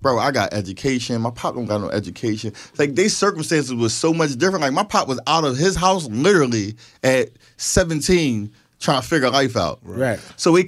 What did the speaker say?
bro, I got education. My pop don't got no education. Like these circumstances was so much different. Like my pop was out of his house literally at 17 trying to figure life out. Right. So it